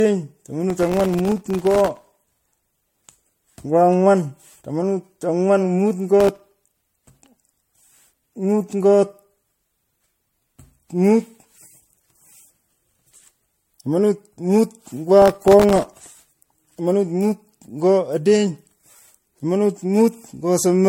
tomamut angwan mut nyoo nyo angwan. tomanut angwan mot nyo mut nyo mut. tomunut mut nyo akong’a. tomanut mut nyo mut. tomanut